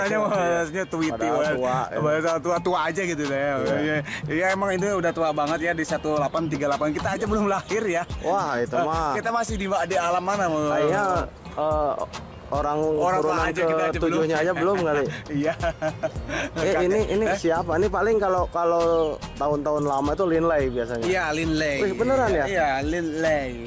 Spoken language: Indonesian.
iya. bahasanya tweety iya. bahasa tua, tua tua aja gitu deh ya. ya emang itu udah tua banget ya di 1838 kita aja belum lahir ya wah itu eh, mah kita masih di di alam mana saya uh, orang orang turunan ke aja tujuhnya aja belum kali. Iya. eh, ini ini siapa? Ini paling kalau kalau tahun-tahun lama itu Linlay biasanya. Iya, Linlay. Wih, beneran ya? Iya, Linlay